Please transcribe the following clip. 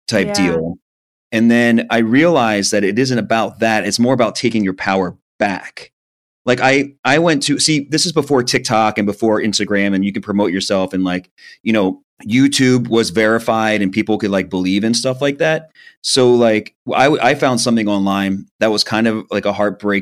Type yeah. deal. And then I realized that it isn't about that. It's more about taking your power back like i i went to see this is before tiktok and before instagram and you can promote yourself and like you know youtube was verified and people could like believe in stuff like that so like I, I found something online that was kind of like a heartbreak